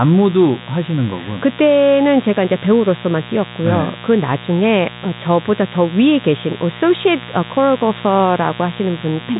안무도 하시는 거고. 그때는 제가 이제 배우로서만 뛰었고요. 네. 그 나중에 어, 저보다 더 위에 계신 associate 어, choreographer라고 하시는 분